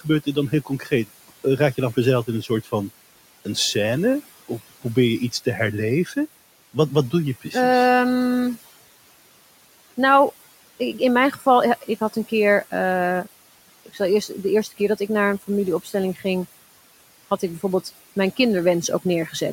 gebeurt er dan heel concreet? Raak je dan verzeild in een soort van een scène? Of probeer je iets te herleven? Wat, wat doe je precies? Ehm, nou, ik, in mijn geval, ik had een keer. Eh, ik zal eerst, de eerste keer dat ik naar een familieopstelling ging, had ik bijvoorbeeld mijn kinderwens ook neergezet.